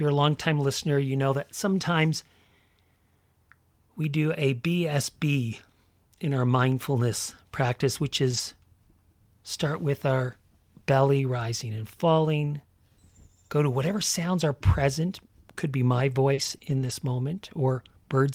you're a longtime listener, you know that sometimes we do a BSB in our mindfulness practice, which is start with our belly rising and falling, go to whatever sounds are present, could be my voice in this moment, or bird